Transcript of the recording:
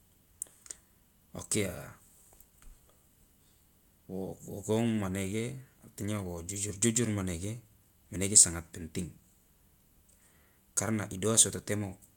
o kia wo wo gong manege artinya wo jujur jujur manege manege sangat penting, karena idoa so to temo